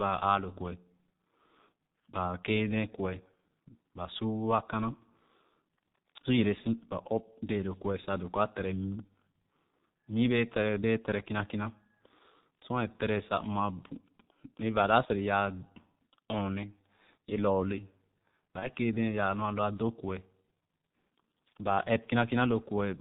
ba àà lo kve ba keeh dɛɛ kue ba su wa kãnã su yere sì ba-ɔp mɛh lo kue doo kor a tere mii mìì bee tere kìna kìna sor a tere sa mma ba dap sere yaa mɔɔne, lorle ba kééh dɛɛ yaa nu a lu a do kue ba ɛp kìna kina lo kve Leeba